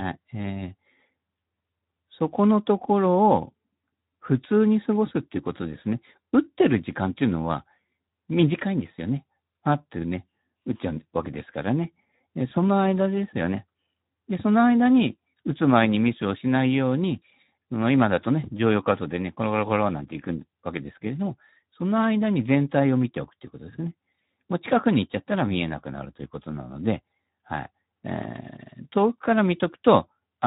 い。えー、そこのところを普通に過ごすっていうことですね。打ってる時間っていうのは短いんですよね。あっていうね、打っちゃうわけですからね。えその間ですよね。で、その間に打つ前にミスをしないように、その今だとね、常用カートでね、コロコロコロなんていくわけですけれども、その間に全体を見ておくということですね。もう近くに行っちゃったら見えなくなるということなので、はい。えー、遠くから見とくと、あ